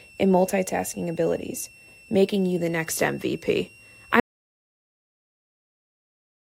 and multitasking abilities, making you the next MVP. I be